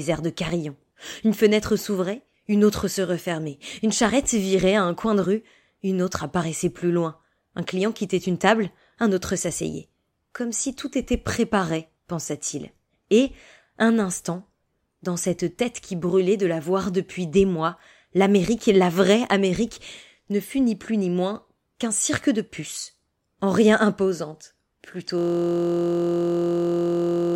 airs de carillon. Une fenêtre s'ouvrait, une autre se refermait, une charrette virait à un coin de rue, une autre apparaissait plus loin, un client quittait une table, un autre s'asseyait. Comme si tout était préparé, pensa-t-il. Et, un instant, dans cette tête qui brûlait de la voir depuis des mois, l'Amérique, et la vraie Amérique, ne fut ni plus ni moins qu'un cirque de puces, en rien imposante, plutôt